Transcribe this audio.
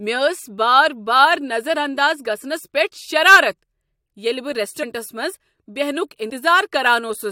مےٚ ٲس بار بار نظر انداز گژھنس پیٹھ شرارت، ییٚلہ بہٕ ریسٹورینٹس منز بیہنک انتظار کران اوسُس۔